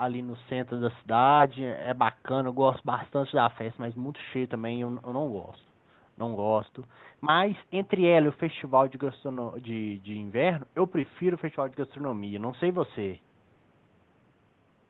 ali no centro da cidade, é bacana, eu gosto bastante da festa, mas muito cheio também, eu, eu não gosto. Não gosto. Mas entre ela e o festival de, gastrono... de, de inverno, eu prefiro o festival de gastronomia. Não sei você.